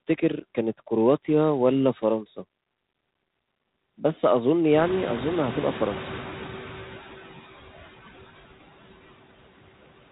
افتكر كانت كرواتيا ولا فرنسا بس اظن يعني اظن هتبقى فرنسا